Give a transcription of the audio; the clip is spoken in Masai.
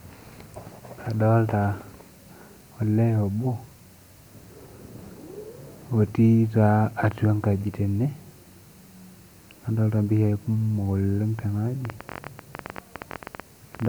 adolta olee obo otii taa atuea enkaji tene nadolta mpishai kumok tenaaji